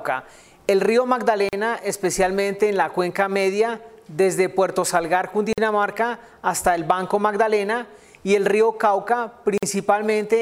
El río Magdalena, especialmente en la cuenca media, desde Puerto Salgar, Cundinamarca, hasta el Banco Magdalena, y el río Cauca, principalmente